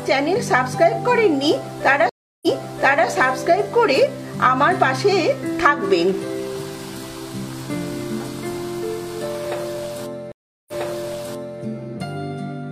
channel subscribe করেননি তারা subscribe করে আমার পাশে থাকবেন